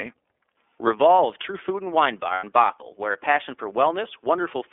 Revolve True Food and Wine Bar in Bothell, where a passion for wellness, wonderful